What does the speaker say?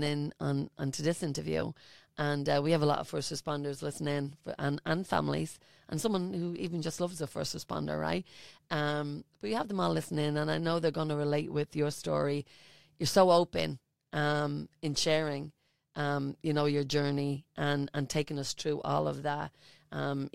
in on, on to this interview. And uh, we have a lot of first responders listening for, and, and families and someone who even just loves a first responder, right? Um, but you have them all listening, and I know they're going to relate with your story. You're so open um, in sharing. Um, you know your journey and and taking us through all of that, um,